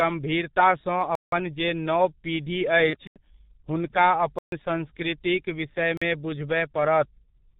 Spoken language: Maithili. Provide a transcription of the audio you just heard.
गम्भीरतासँ अपन जे नव पीढ़ी अछि, हुनका अपन संस्कृतिक विषयमे बुझबय पड़त।